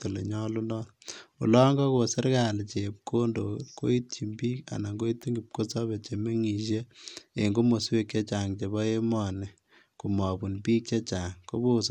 olenyolunot, olon kogon sirkali chepkondok koityin bik anan ko kipkosobe chemengisie en komosweek chechang chebo emoni komobun bik chechang kobosoksee